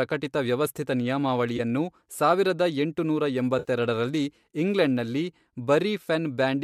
ಪ್ರಕಟಿತ ವ್ಯವಸ್ಥಿತ ನಿಯಮಾವಳಿಯನ್ನು ಸಾವಿರದ ಎಂಟುನೂರ ಎಂಬತ್ತೆರೆಡರಲ್ಲಿ, ಇಂಗ್ಲೆಂಡ್ನಲ್ಲಿ, ಬರಿ ಫೆನ್ ಬ್ಯಾಂಡಿ